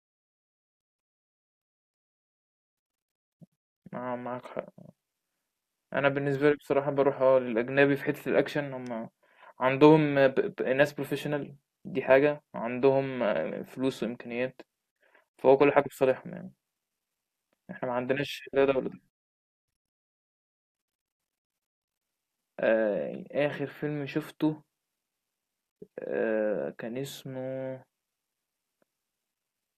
مع... معاك حق انا بالنسبه لي بصراحه بروح اه للاجنبي في حته الاكشن هم عندهم ب... ب... ناس بروفيشنال دي حاجه عندهم آه، فلوس وامكانيات فهو كل حاجه في صالحهم يعني احنا ما عندناش لا ده ولا ده آه... اخر فيلم شفته آه... كان اسمه